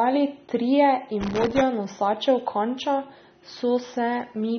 trije in vodja nosačev Kanča so se mi